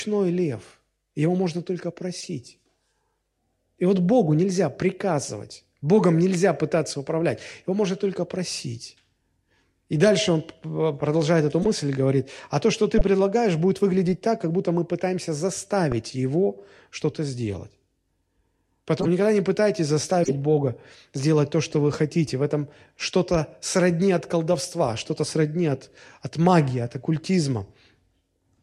ручной лев, его можно только просить. И вот Богу нельзя приказывать, Богом нельзя пытаться управлять, его можно только просить. И дальше он продолжает эту мысль и говорит, а то, что ты предлагаешь, будет выглядеть так, как будто мы пытаемся заставить его что-то сделать. Поэтому никогда не пытайтесь заставить Бога сделать то, что вы хотите. В этом что-то сродни от колдовства, что-то сродни от, от магии, от оккультизма.